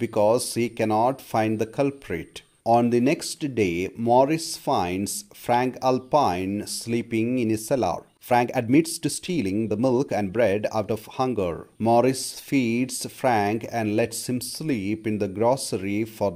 because he cannot find the culprit. On the next day, Morris finds Frank Alpine sleeping in his cellar. Frank admits to stealing the milk and bread out of hunger. Morris feeds Frank and lets him sleep in the grocery for